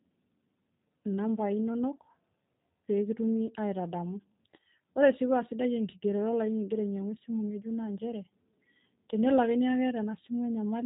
inambai inonok pekitumi aitadamu ore sii paa sidai enkigerore olaini igira ainyiang'u esimu ng'ejuk naanchere tenelo ake neeku keeta ena simu enyamali